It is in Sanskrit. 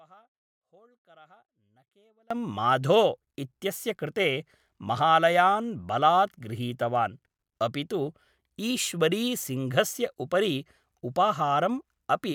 केवलं माधो इत्यस्य कृते महालयान् बलात् गृहीतवान्, अपितु ईश्वरी सिङ्घस्य उपरि उपहारम् अपि